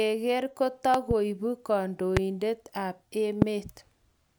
Inkeker ,kotokoibu kondoidet ab emet.